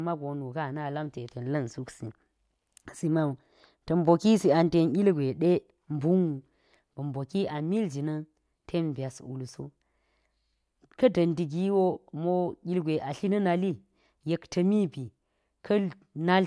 mago nu kan a na lamte ta̱n la̱n suk si, sii ma wu, ta̱n mboki si ang ten ilgwe ɗe mbun wu. ba̱a̱n mboki ang mil jii ten byas wul so, ka̱ da̱mti ga̱na̱n wo, ami wo a dli na̱ nali yek ta̱mi bi ka̱ nalti